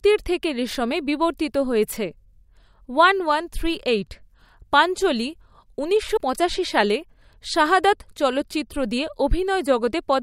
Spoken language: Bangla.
সুতির থেকে রেশমে বিবর্তিত হয়েছে।